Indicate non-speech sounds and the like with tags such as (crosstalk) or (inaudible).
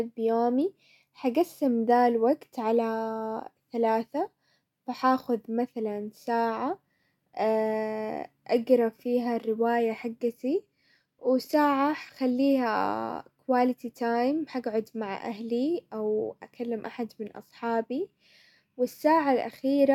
بيومي حقسم ذا الوقت على ثلاثة، فحاخذ مثلا ساعة (hesitation) اقرا فيها الرواية حقتي، وساعة اخليها كواليتي تايم، حقعد مع اهلي او اكلم احد من اصحابي، والساعة الاخيرة